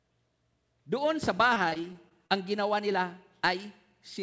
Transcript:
doon sa bahay, ang ginawa nila ay